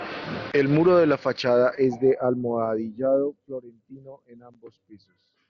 El muro de la fachada es de almohadillado florentino en ambos pisos.